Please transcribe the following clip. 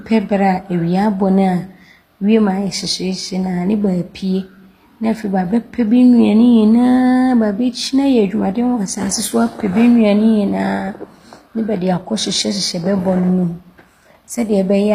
pɛ berɛ a, awia abɔ na a, wiem ayɛ hyehyeehye na a ne bɛapue ne afei bɛ abɛpɛ bɛ nnuane nyinaa. Bɛ abɛkyini ayɛ adwumaden wɔ asaase so apɛ bɛ nnuane nyinaa ne bɛde akɔhyehyɛhyehyɛ bɛ bɔno ne mu sɛdeɛ ɔbɛyɛ